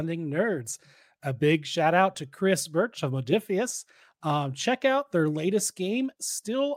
Nerds. A big shout out to Chris Birch of Modiphius um, check out their latest game, still